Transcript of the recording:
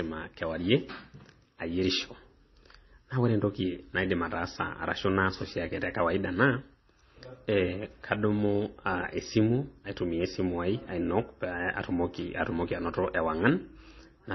kewarie ayierisho. Na ore entoki naidim ataasa arashu naas oshiake te kawaida naa, eh kadumu esimu aitumia esimu ai ainok pe atumoki atumoki anoto ewang'an,